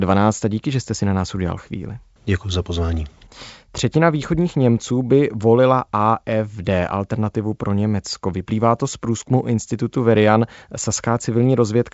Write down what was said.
12 a díky, že jste si na nás udělal chvíli. Děkuji za pozvání. Třetina východních Němců by volila AFD, alternativu pro Německo. Vyplývá to z průzkumu institutu Verian. Saská civilní rozvědka